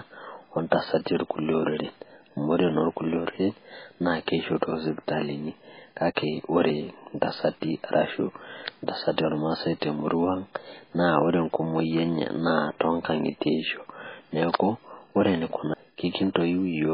o ntasati orkulie oreren amu ore inorkulie oreren naa keishi too sipitalini kake ore ntasati arashu ntasati ormaasai te murua ang' naa ore enkumoi enye naa too nkang'itie eisho. Neeku ore enikunari kekintoyiu iyiok